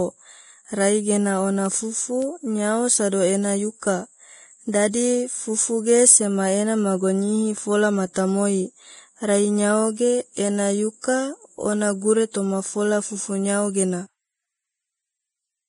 rai gena ona fufu nyao sado ena yuka. dadi fufu ge sema ena ma gonyihi fola matamoi rai nyao ge ena yuka ona gure toma fola fufu nyao gena.